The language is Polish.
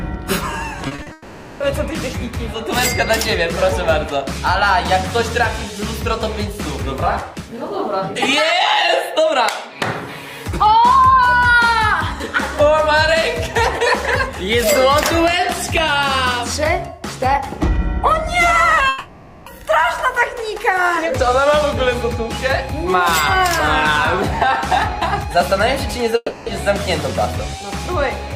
polecam tej techniki. Złotóweczka dla ciebie, proszę bardzo. Ala, jak ktoś trafi w lustro, to 5 stóp, dobra? No dobra. Jest! Dobra! O! O, ma rękę! Jest złotóweczka! Trzy, cztery. O nie! Straszna technika! Czy ona ma w ogóle złotówkę? Ma! ma. Zastanawiam się, czy nie zrobić właśnie z zamkniętą pastą. No spróbuj.